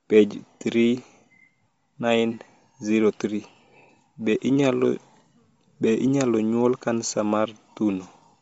page=3903 Be inyalo nyuol kansa mar thuno?